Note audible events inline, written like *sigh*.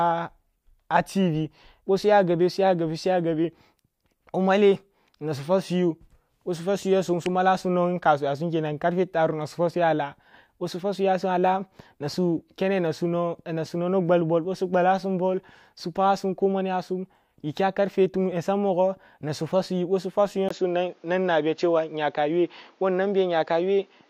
*hesitation* tv boh siya gabe siya gabe siya gabe boh malleh na sifa si yu boh sifa si yuwa sum su mala sum nong kasuwa sum kenan karfe tarum na si fa si yuwa lah boh sifa su yuwa sum alah na su kene nasu na na su nona gbal ball boh su gbak sum ball su pagha sum ko man yasum gi kya karfe tu sammo gho na sifa si tub oh si fa si yuwa sum nan na biya chewa nyaka yuwe bon nnanbiya nyaka yuwe